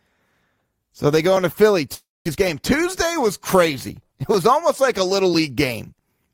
So they go into Philly, Tuesday's game. Tuesday was crazy. It was almost like a little league game.